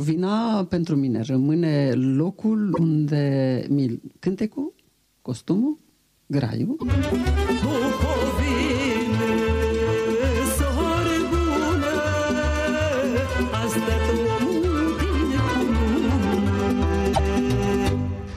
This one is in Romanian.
Bucovina pentru mine rămâne locul unde mi cântecul, costumul, graiul.